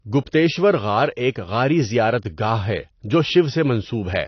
گُپتیشور غار ایک غاری زیارت گاہ ہے جو شیو سے منسوب ہے۔